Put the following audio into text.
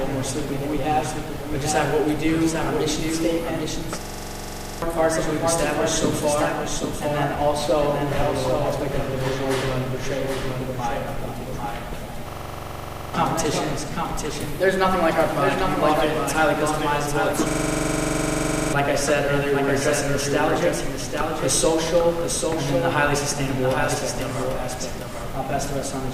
hopefully make it a little more sleek than what we have, but just have what we do, our mission statement, partner partners we've established so far, and then also we have a little aspect of the visual we want to portray for people to buy and competition there's nothing like our product. We love it. It's highly customizable. It's like I said earlier, we're addressing nostalgic, the social, and then the highly sustainable aspect of our product. I'll pass the rest on